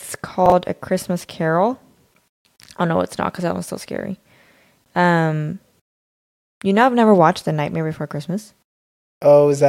called A Christmas Carol. Oh, no, it's not because that one's so scary. Um, you know, I've never watched The Nightmare Before Christmas. Oh, is